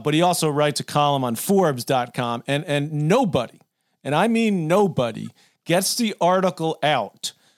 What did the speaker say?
but he also writes a column on Forbes.com, and, and nobody and I mean nobody, gets the article out